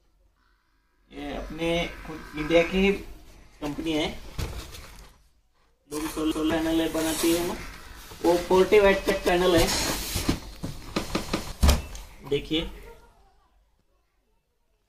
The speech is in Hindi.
ये अपने इंडिया की कंपनी है लोम सोलर पैनल है बनाती है ना वो फोर्टी वेट का पैनल है देखिए